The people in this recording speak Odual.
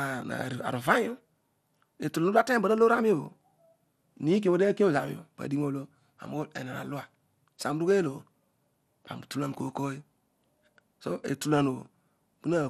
alaa hu vanyu etiuan obho odi ateny bo ta looranwbho na huki obho odi akio zane obho kamii ughol alua. sani urughel obho kani utulan kooytooy, so etulan obho pu na